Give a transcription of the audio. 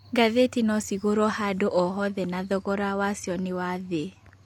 Ngathĩti nocigũrwo handũ o hothe na thogora wacio nĩ wa thĩ